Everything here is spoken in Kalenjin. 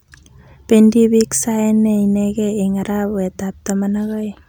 Bendii biik sae ne inegei eng arawekab taman ak oeng.